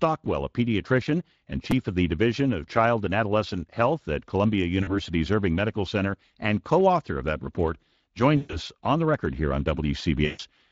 Stockwell, a pediatrician and chief of the Division of Child and Adolescent Health at Columbia University's Irving Medical Center and co author of that report, joins us on the record here on WCBS.